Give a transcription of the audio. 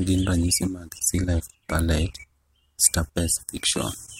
magin ranyisi mag Cleft palate stapes fixation